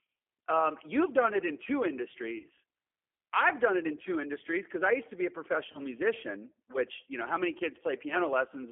um, you've done it in two industries. I've done it in two industries because I used to be a professional musician, which, you know, how many kids play piano lessons